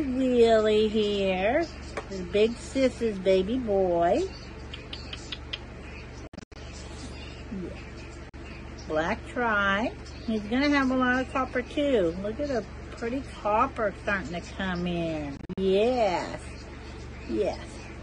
Willie here. His big sis's baby boy. Black tri. He's gonna have a lot of copper too. Look at the pretty copper starting to come in. Yes, yes.